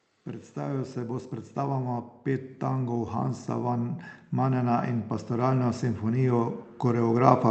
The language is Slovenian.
Predstavil se bo s predstavama Pet tangov Hansa van Manena in Pastoralno simfonijo koreografa